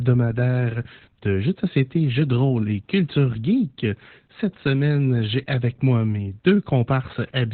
hebdomadaire de jeux de société, jeux de rôle et culture geek. Cette semaine, j'ai avec moi mes deux comparses